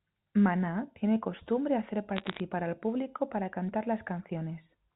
Maná tiene costumbre hacer participar al público para cantar las canciones.